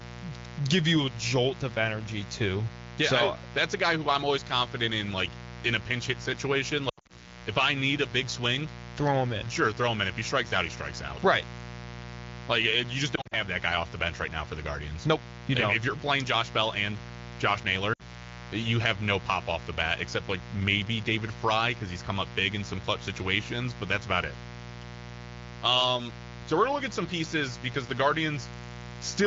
give you a jolt of energy too. Yeah, so, I, that's a guy who I'm always confident in, like in a pinch hit situation. Like if I need a big swing, throw him in. Sure, throw him in. If he strikes out, he strikes out. Right. Like eh, you just don't have that guy off the bench right now for the Guardians. Nope, you don't. If you're playing Josh Bell and Josh Naylor, you have no pop off the bat except like maybe David Fry because he's come up big in some clutch situations, but that's about it. Um, so we're gonna look at some pieces because the Guardians Still